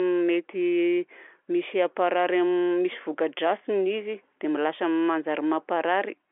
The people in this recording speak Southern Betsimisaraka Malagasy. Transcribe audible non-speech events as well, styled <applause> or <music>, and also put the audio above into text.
mety <hesitation> misy hamparary m <hesitation> misy voka-dratsiny izy dia lasa manjary mamparary.